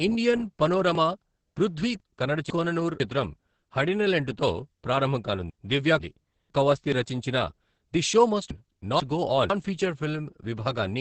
Indian panorama Prithvi Konanur Kannada చిత్రం హడినెలెంటుతో ప్రారంభం కానుంది, దివ్య కౌవాస్జీ రచించిన the show must go on non feature film విభాగాన్ని